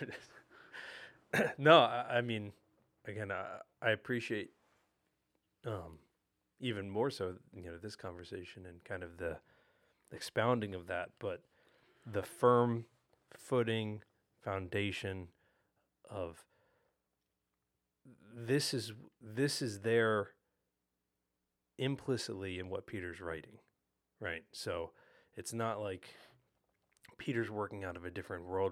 no, I, I, mean, again, I, I appreciate um, even more so, you know, this conversation and kind of the expounding of that, but the firm footing, foundation of this is this is there implicitly in what Peter's writing, right? So it's not like Peter's working out of a different